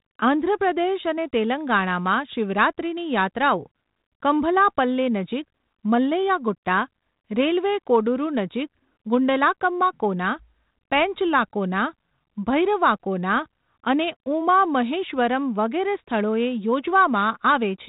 આંધ્રપ્રદેશ અને તેલંગાણામાં શિવરાત્રીની યાત્રાઓ કમ્ભલાપલ્લે નજીક મલ્લૈયા ગુટ્ટા, રેલવે કોડુરુ નજીક ગુંડલાકમ્મા કોના, પેંચલાકોના, ભૈરવાકોના અને ઉમા મહેશ્વરમ વગેરે સ્થળોએ યોજવામાં આવે